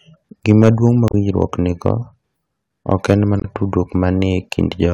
Gima duong’ ma winjruokgo nigo ok en mana tudruok ma ni e kind